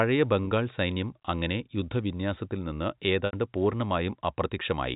പഴയ ബംഗാൾ സൈന്യം അങ്ങനെ യുദ്ധവിന്യാസത്തിൽ നിന്ന് ഏതാണ്ട് പൂർണ്ണമായും അപ്രത്യക്ഷമായി.